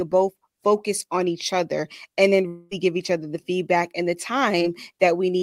could both focus on each other and then give each other the feedback and the time that we